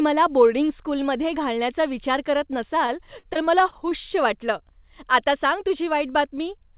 मला बोर्डिंग स्कूलमध्ये घालण्याचा विचार करत नसाल तर मला हुश्श वाटलं. आता सांग तुझी वाईट बातमी.